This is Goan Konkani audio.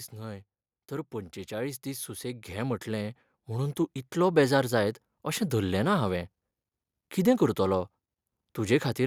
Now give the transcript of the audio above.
न्हय तर पंचेचाळीस दीस सुसेग घे म्हटलें म्हुणून तूं इतलो बेजार जायत अशें धरलें ना हावें. कितें करतलों? तुजेखातीर